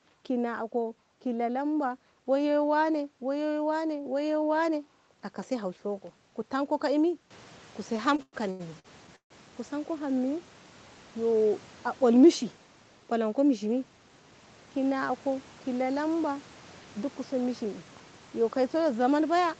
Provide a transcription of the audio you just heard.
ki nako ki lalamba waiye wane waiye wane akasi weishukko tanko ka ka'i sai hamkani ku se hamkanni kuseko ham mi yo a bulmishi anonko mishi bi kinako kinako lalambo duk ku sumi shiɗi yo kaisoyu zaman baya